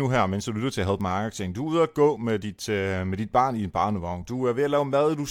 nu her, mens du lytter til Help Marketing, du er ude at gå med dit, øh, med dit barn i en barnevogn, du er ved at lave mad, du